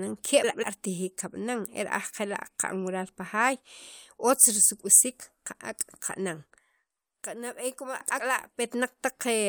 ke' b'la' ritijiik kab'anan e ra'aj kela' kab'an wuraal pi jaay otz qasukb'isiik li ak' qab'anan nab'eey como li ak' la' petnaq taq